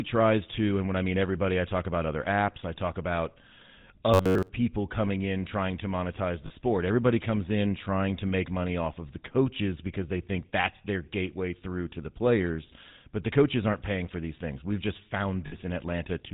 tries to, and when I mean everybody, I talk about other apps. I talk about other people coming in trying to monetize the sport. Everybody comes in trying to make money off of the coaches because they think that's their gateway through to the players, but the coaches aren't paying for these things. We've just found this in Atlanta to